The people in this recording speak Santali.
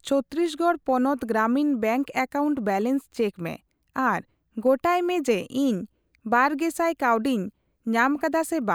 ᱪᱷᱚᱛᱛᱤᱥᱜᱚᱲ ᱯᱚᱱᱚᱛ Gramin bank account balance check ᱢᱮ ᱟᱨ ᱜᱚᱴᱟᱭ ᱢᱮ ᱡᱮ ᱤᱧ ᱵᱟᱨᱜᱮᱥᱟᱭ ᱠᱟᱣᱰᱤᱧ ᱧᱟᱢᱟᱠᱟᱫᱟ ᱥᱮ